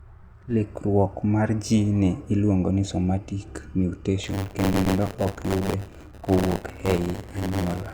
likruok mar ji ni iluongo ni somatic mutation kendo ok yude kowuok ei anyuola